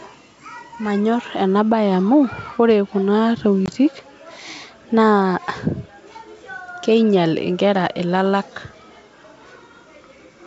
manyorr ena bae amu ore kuna tokitik naa kinyal inkerra ilalak.